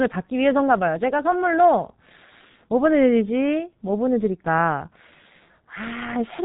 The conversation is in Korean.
받기 위해서인가 봐요. 제가 선물로 뭐 보내드리지? 뭐 보내드릴까? 아,